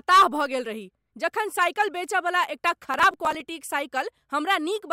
बताह भ गेल रही जखन साइकिल बेचय वाला एकटा खराब क्वालिटीक साइकिल हमरा नीक